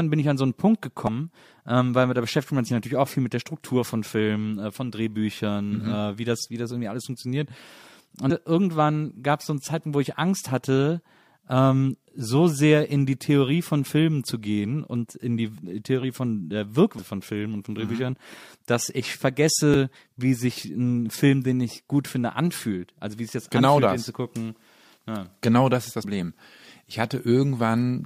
bin ich an so einen Punkt gekommen, ähm, weil da beschäftigt man sich natürlich auch viel mit der Struktur von Filmen, äh, von Drehbüchern, mhm. äh, wie das, wie das irgendwie alles funktioniert. Und hatte irgendwann, gab es so einen Zeitpunkt, wo ich Angst hatte, ähm, so sehr in die Theorie von Filmen zu gehen und in die Theorie von der Wirkweise von Filmen und von mhm. Drehbüchern, mhm. dass ich vergesse, wie sich ein Film, den ich gut finde, anfühlt. Also wie es jetzt genau anfühlt, das. den zu gucken. Ja. Genau das ist das Problem ich hatte irgendwann